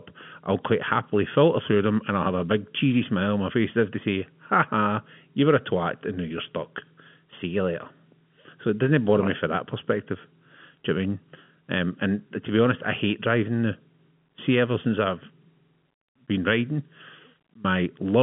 I'll quite happily filter through them and I'll have a big cheesy smile on my face as to say, ha ha, you were a twat and now you're stuck. See you later. So it doesn't bother me for that perspective. Do you know I mean? Um, and to be honest, I hate driving now. See, ever since I've been riding, my love